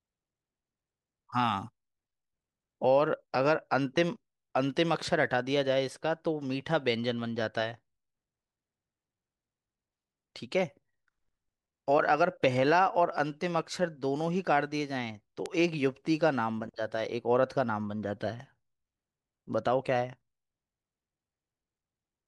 हाँ और अगर अंतिम अंतिम अक्षर हटा दिया जाए इसका तो मीठा व्यंजन बन जाता है ठीक है और अगर पहला और अंतिम अक्षर दोनों ही काट दिए जाएं तो एक युवती का नाम बन जाता है एक औरत का नाम बन जाता है बताओ क्या है